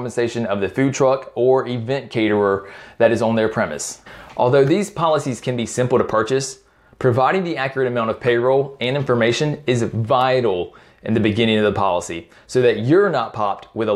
compensation of the food truck or event caterer that is on their premise. Although these policies can be simple to purchase, providing the accurate amount of payroll and information is vital in the beginning of the policy so that you're not popped with a